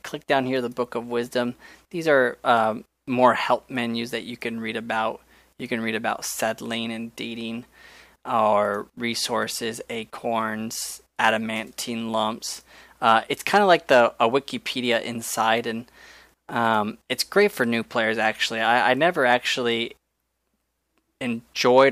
click down here, the Book of Wisdom, these are um, more help menus that you can read about. You can read about settling and dating, or resources, acorns, adamantine lumps. Uh, it's kind of like the a Wikipedia inside, and um, it's great for new players. Actually, I, I never actually enjoyed